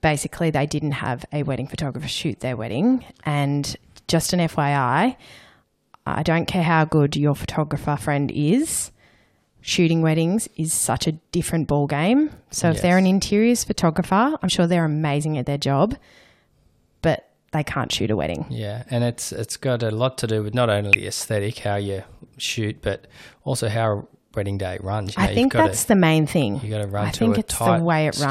Basically, they didn't have a wedding photographer shoot their wedding. And just an FYI, I don't care how good your photographer friend is, shooting weddings is such a different ball game. So if yes. they're an interiors photographer, I'm sure they're amazing at their job they can't shoot a wedding. Yeah, and it's it's got a lot to do with not only the aesthetic, how you shoot, but also how wedding day runs. You I know, think that's to, the main thing. You got to run. I think it's the way it